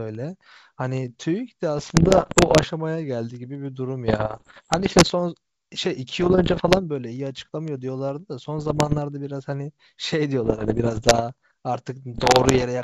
böyle. Hani TÜİK de aslında o aşamaya geldi gibi bir durum ya. Hani işte son şey iki yıl önce falan böyle iyi açıklamıyor diyorlardı da son zamanlarda biraz hani şey diyorlar hani biraz daha artık doğru yere